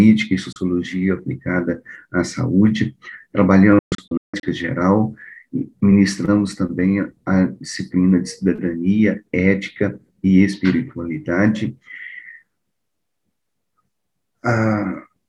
jurídica e sociologia aplicada à saúde. Trabalhamos com ética geral, ministramos também a disciplina de cidadania, ética e espiritualidade. Ah,